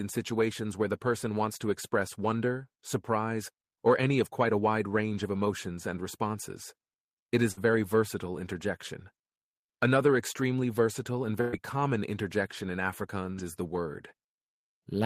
in situations where the person wants to express wonder, surprise, or any of quite a wide range of emotions and responses. It is a very versatile interjection. Another extremely versatile and very common interjection in Afrikaans is the word